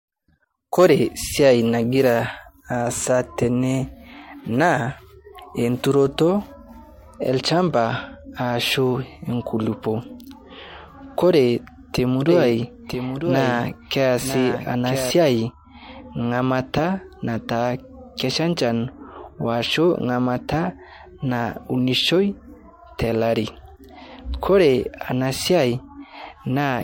Kore siai nagira asa tene naa enturoto lshamba ashu nkulupo, Kore temurai naa keasi anasiai ngamata nataa kesha nchan washu ngamata naunishoi telari Kore ana siai naa